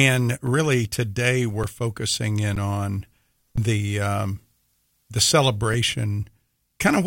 and really today we're focusing in on the um, the celebration, kind of